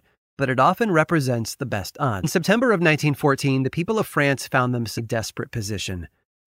but it often represents the best odds. September of 1914, the people of France found themselves a desperate position.